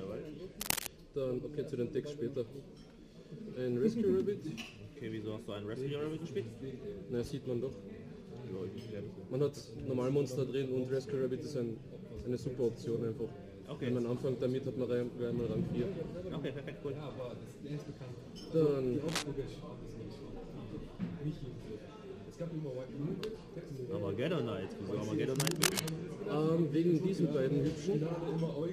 Jawohl. Dann, okay, zu den Decks später. Ein Rescue Rabbit. Okay, wieso hast du einen Rescue Rabbit gespielt? Na, sieht man doch. Man hat Normalmonster drin und Rescue Rabbit ist ein, eine super Option einfach. Okay. Wenn man anfängt damit, hat man rein, rein mal Rang 4. Okay, perfekt, cool. Dann... Armageddon Night, wieso Armageddon Night? Ähm, wegen diesen beiden hübschen.